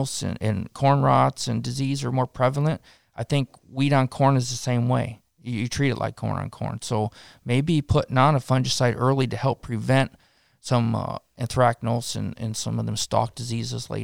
and, and corn rots and disease are more prevalent i think weed on corn is the same way you, you treat it like corn on corn so maybe putting on a fungicide early to help prevent some uh, anthracnose and, and some of them stalk diseases